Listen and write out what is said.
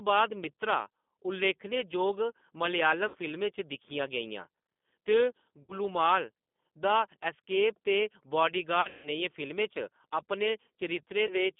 बाद मित्रा उल्लेखनेजोग मलयालम फिल्में च दिक्खियां गेइयां, ते गुलुमाल : द एस्केप ते बॉडीगार्ड जनेहियें फिल्में च अपने चरित्रें दे